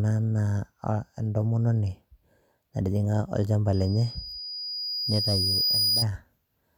ena naa entomononi natijing'a olchamba lenye nitayu endaa